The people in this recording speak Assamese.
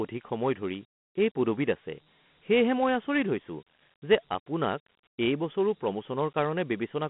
অধিক সময় ধৰি এই পদবীত আছে, সেয়েহে মই আচৰিত হৈছোঁ যে আপোনাক এই বছৰো প্ৰমোশ্যনৰ কাৰণে বিবেচনা